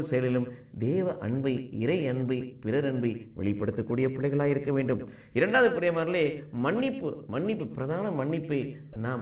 செயலிலும் தேவ அன்பை இறை அன்பை பிறர் அன்பை வெளிப்படுத்தக்கூடிய பிள்ளைகளாக இருக்க வேண்டும் இரண்டாவது பிரியமாரிலே மன்னிப்பு மன்னிப்பு பிரதான மன்னிப்பை நாம்